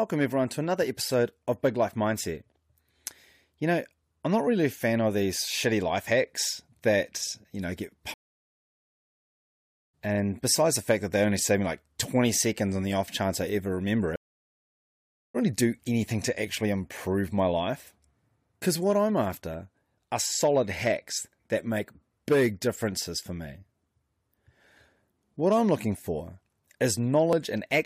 welcome everyone to another episode of Big Life Mindset. You know, I'm not really a fan of these shitty life hacks that, you know, get published And besides the fact that they only save me like 20 seconds on the off chance I ever remember it, really do anything to actually improve my life. Because what I'm after are solid hacks that make big differences for me. What I'm looking for is knowledge and